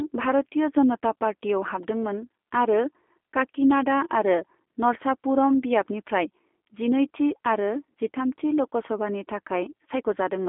भारतीय जनता पार्टीआव हाबदोंमोन आरो काकिनाडा आरो नरसापुरम बियाबनिफ्राय जिनैथि आरो जिथामथि लकसभानि थाखाय सायख'जादोंमोन।